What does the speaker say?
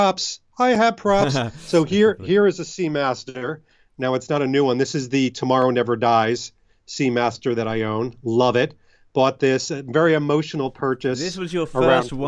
props. I have props. so here here is a Seamaster. Now it's not a new one. This is the Tomorrow Never Dies Seamaster that I own. Love it. Bought this. Very emotional purchase. This was your first